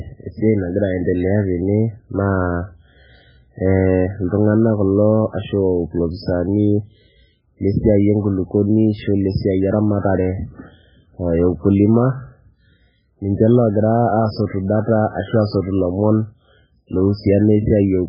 esiiai nagira aendelea tene na e ltunganak kulo ashu lopisani lenkulukuoni egira adol esiai eramatare ninche lagira asotu data ashu asotu lomon oihusiana esiai e